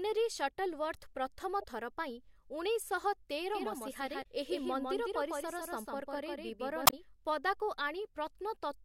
Henry Shuttleworth ପ୍ରଥମ ଥର ପାଇଁ, ଉଣେଇଶଶହ ତେର ମସିହାରେ, ଏହି ମନ୍ଦିର ପରିସର ସଂପର୍କରେ ବିବରଣୀ ପଦାକୁ ଆଣି